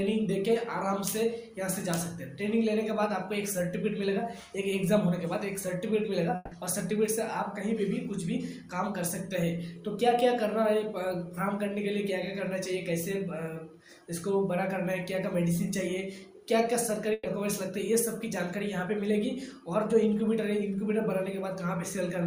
training दे के आराम से यहाँ से जा सकते हैं ट्रेनिंग लेने के बाद आपको एक सर्टिफिकेट मिलेगा एक एग्ज़ाम होने के बाद एक सर्टिफिकेट मिलेगा और सर्टिफिकेट से आप कहीं पर भी कुछ भी काम कर सकते हैं तो क्या क्या करना है काम करने के लिए क्या क्या करना चाहिए कैसे इसको बड़ा करना है क्या क्या मेडिसिन चाहिए क्या क्या सरकारी डॉक्यूमेंट्स लगते हैं ये सब की जानकारी यहाँ पे मिलेगी और जो इंक्यूबेटर है इंक्यूबेटर बनाने के बाद कहाँ पे सेल करना